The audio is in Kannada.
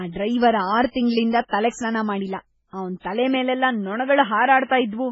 ಡ್ರೈವರ್ ಆರ್ ತಿಂಗ್ಳಿಂದ ತಲೆಗ್‌ ಸ್ನಾನ ಮಾಡಿಲ್ಲ, ಅವ್ನ್ ತಲೆ ಮೇಲೆಲ್ಲ ನೊಣಗಳು ಹಾರಾಡ್ತಾ ಇದ್ವು.